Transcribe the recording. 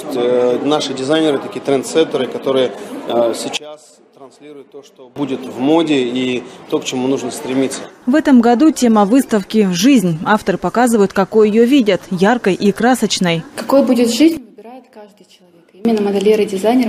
э, наши дизайнеры такие трендсеттеры, которые э, сейчас транслируют то, что будет в моде и то, к чему нужно стремиться. В этом году тема выставки «Жизнь». Автор показывает, какой ее видят – яркой и красочной. Какой будет жизнь, выбирает каждый человек. Именно модельеры и дизайнеры,